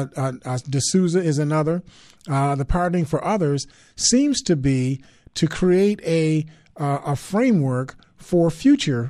D'Souza is another, the pardoning for others seems to be to create a, a framework for future